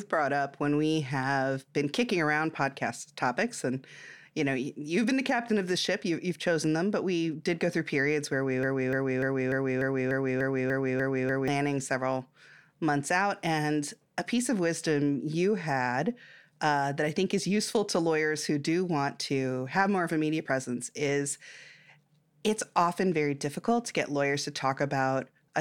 brought up when we have been kicking around podcast topics and you know, you've been the captain of the ship. You, have chosen them, but we did go through periods where we planning several months out? And a piece of wisdom you had uh, that I think is useful to lawyers who do want to have more of a media presence is it's often very difficult to get lawyers to talk about a